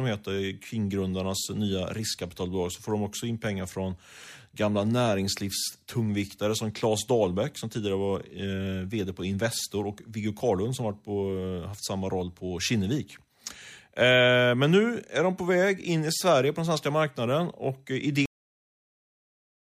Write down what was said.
de heter, kringgrundarnas nya riskkapitalbolag, så får de också in pengar från gamla näringslivstungviktare som Claes Dahlbäck som tidigare var eh, VD på Investor och Viggo Carlund som varit på, eh, haft samma roll på Kinnevik. Eh, men nu är de på väg in i Sverige på den svenska marknaden och eh, idén